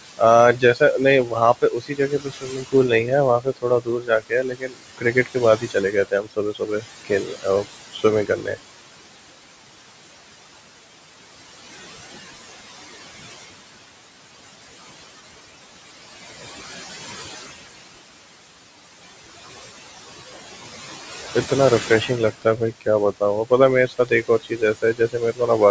आ, जैसे नहीं वहाँ पे उसी जगह पे स्विमिंग पूल नहीं है वहाँ से थोड़ा दूर जाके है लेकिन क्रिकेट के बाद ही चले गए थे हम सुबह सुबह खेलने और स्विमिंग करने इतना रिफ्रेशिंग लगता है भाई क्या बताऊँ पता है मेरे साथ एक और चीज़ ऐसा है जैसे मेरे को ना